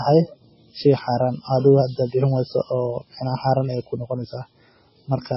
cudurka